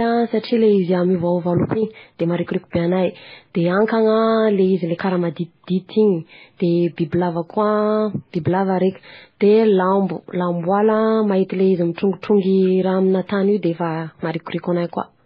an ,satria le izy a miovaova loko iny, de marikoriko be anahy, de ankana le izy le karaha maditidity iny, de bibilaba koa an, bibilava reky, de lambo, lamboala mahita le izy mitrongitrongy raha aminà tany io de efa maharikoriko anahy koa.